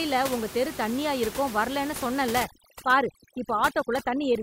உங்க தெரு தண்ணியா இருக்கும் வரலேன்னு சொன்னேன்ல, பாரு இப்ப ஆட்டோக்குள்ள தண்ணி